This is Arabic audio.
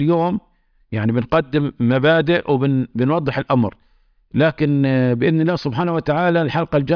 اليوم يعني بنقدم مبادئ وبنوضح الأمر لكن آه، بإذن الله سبحانه وتعالى الحلقة